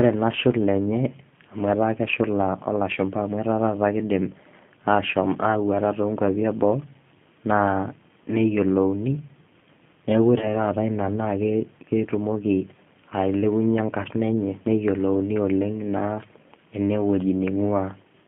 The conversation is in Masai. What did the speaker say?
ore ena shula enye amu etaa keshula olashumpa amu etaa taata kidim ashom akuata tonkuapi eboo naa neyiolouni niaku ore taata ina naa ke ketumoki ailepunyie enkarna enye neyiolouni oleng' naa enewueji neing'ua.